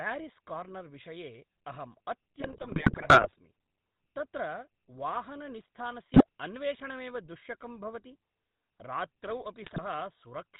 प्यारीस्कार्नर् विषये अहम् अत्यन्तं व्यग्रः अस्मि।,तत्र वाहननिस्थानस्य अन्वेषणमेव दुश्शकं भवति, रात्रौ अपि सः सुरक्षितः